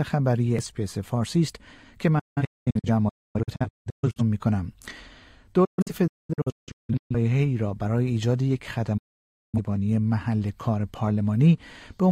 خبری اسپیس فارسی است که من پیمان جمالی اون رو تقدیم حضورتون می کنم. دولت فدرال استرالیا لایحه ای را برای ایجاد یک خدمات پشتیبانی محل کار پارلمانی به